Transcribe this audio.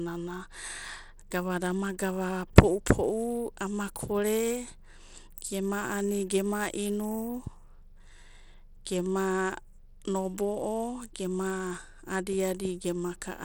a'anana gavada ama gava pou'pou, ama kore, gema ani, gema inu, gema nobo'o gema adi'adi gemaka